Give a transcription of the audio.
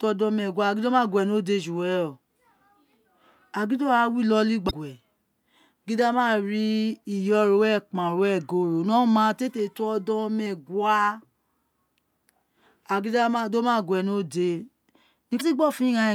to oron meegua a gin do ma guwe ni ode ju were o a gin do wa rin iloli gba guwe gin di a ma ri iyo to were ekpan ro were ego to no oma ti ee te to oron meegua a gin din o ma guwe ni ode niko agha gba ofo ighan